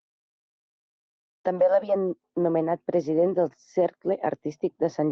També l'havien nomenat president del Cercle Artístic de Sant